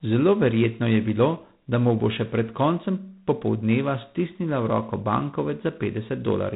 Zelo verjetno je bilo, da mu bo še pred koncem popoldneva stisnila v roko bankovec za petdeset dolarjev.